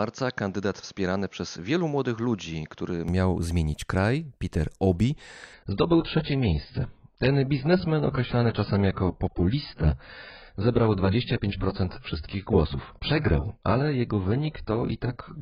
marca kandydat wspierany przez wielu młodych ludzi, który miał zmienić kraj, Peter Obi, zdobył trzecie miejsce. Ten biznesmen, określany czasem jako populista, zebrał 25% wszystkich głosów. Przegrał, ale jego wynik to i tak